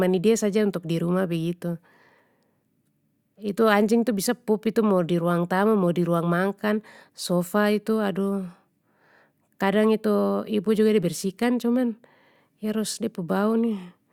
temani dia saja untuk di rumah begitu. Itu anjing tu biasa pup itu mau di ruang tamu mau di ruang makan, sofa itu aduh, kadang itu ibu juga de bersihkan cuman, yerus de pu bau ni,